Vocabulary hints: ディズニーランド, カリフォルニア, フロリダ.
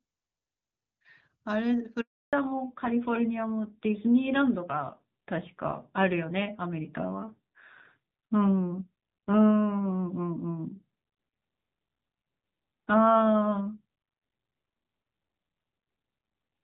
あれ、フダもカリフォルニアもディズニーランドが確かあるよね、アメリカは。うん。うん。うん。うんうんああ。